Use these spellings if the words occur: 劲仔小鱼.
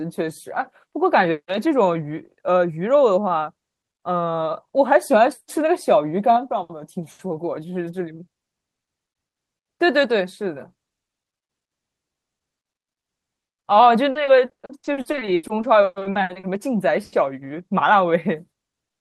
确实，哎，不过感觉这种鱼呃鱼肉的话，呃，我还喜欢吃那个小鱼干，不知道有没有听说过？就是这里，对对对，是的。哦，就那个，呃就是这里中超有卖那个什么劲仔小鱼，麻辣味。